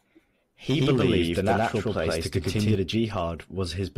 He believed the natural place to continue the jihad was his